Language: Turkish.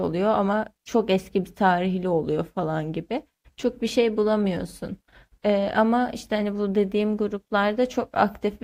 oluyor ama çok eski bir tarihli oluyor falan gibi. Çok bir şey bulamıyorsun. E, ama işte hani bu dediğim gruplarda çok aktif